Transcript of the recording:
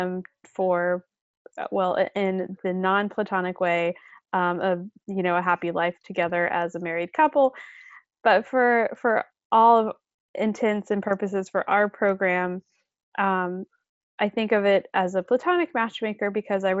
them for uh, well in the non-platonic way um, of you know a happy life together as a married couple but for for all of intents and purposes for our program um, i think of it as a platonic matchmaker because i